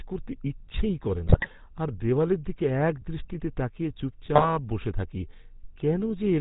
করতে ইচ্ছেই করে না আর দেওয়ালের দিকে একদৃষ্টিতে তাকিয়ে চুপচাপ বসে থাকি, কেন যে